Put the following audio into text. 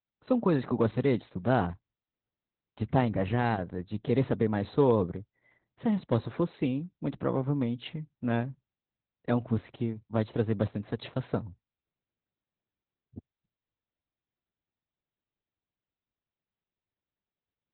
são coisas que eu gostaria de estudar? de estar engajada, de querer saber mais sobre? Se a resposta for sim, muito provavelmente, né, é um curso que vai te trazer bastante satisfação.